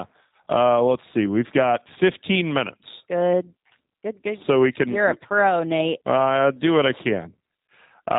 Uh, let's see. We've got 15 minutes. Good. Good. Good. So we can. You're a pro, Nate. Uh, do what I can.